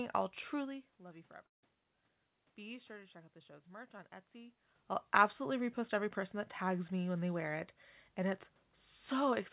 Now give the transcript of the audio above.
I'll truly love you forever. Be sure to check out the show's merch on Etsy. I'll absolutely repost every person that tags me when they wear it, and it's so